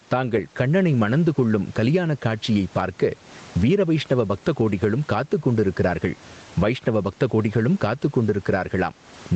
தாங்கள் கண்ணனை மணந்து கொள்ளும் கலியாணக் காட்சியைப் பார்க்க வீர வைஷ்ணவ பக்த கோடிகளும் காத்துக் கொண்டிருக்கிறார்கள் வைஷ்ணவ பக்த கோடிகளும் காத்துக் கொண்டிருக்கிறார்களாம்